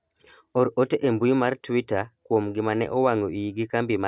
or ote e mbui mar twita kuom gima ne owang'o iyi gi kambi